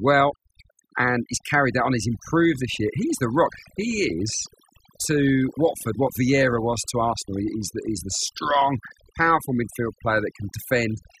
well and he's carried that on. He's improved this year. He's the rock. He is to Watford what Vieira was to Arsenal. He's the, he's the strong, powerful midfield player that can defend